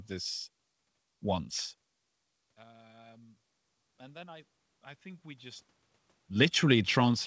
of this once," um, and then I I think we just literally translated